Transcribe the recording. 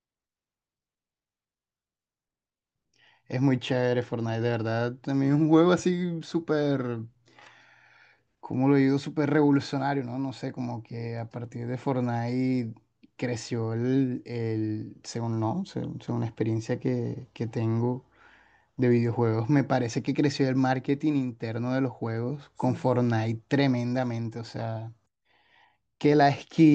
Es muy chévere Fortnite, de verdad. También es un juego así súper. como lo digo, súper revolucionario, ¿no? No sé, como que a partir de Fortnite creció el, el según no, según, según la experiencia que, que tengo de videojuegos, me parece que creció el marketing interno de los juegos con Sí. Fortnite tremendamente, o sea, que la skin,